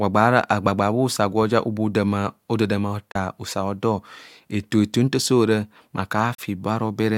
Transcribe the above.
agbagba ara bha usa gwe odadmma othaa usa odo. Ɛto- oho- eto nta osa ora mma akubho afi ibo araobe re